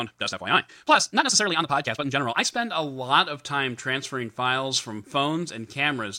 just FYI. Plus, not necessarily on the podcast, but in general, I spend a lot of time transferring files from phones and cameras